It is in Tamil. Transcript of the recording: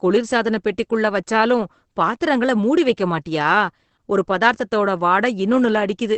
குளிர் சாதனப் பெட்டிக்குள்ள வச்சாலும் பாத்திரங்கள மூடி வைக்க மாட்டியா, ஒரு பதார்த்தத்தோட வாட இன்னொன்னுல அடிக்குது.